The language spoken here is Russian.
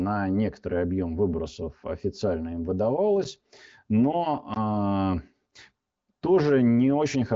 на некоторый объем выбросов официально им выдавалось, но тоже не очень